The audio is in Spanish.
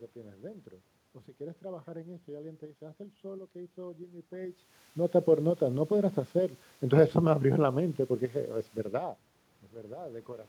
que tienes dentro. O si quieres trabajar en esto y alguien te dice, haz el solo que hizo Jimmy Page, nota por nota, no podrás hacerlo. Entonces eso me abrió la mente, porque dije, es verdad, es verdad, de corazón,